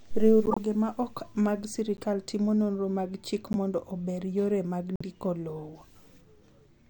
Riwruoge ma ok mag sirkal timo nonro mag chik mondo ober yore mag ndiko lowo.